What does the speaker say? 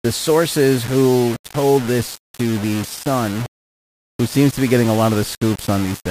the sources who told this to the Sun, who seems to be getting a lot of the scoops on these